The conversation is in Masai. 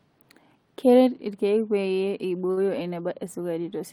Keret ilkeek pee eibooyo eneba esukari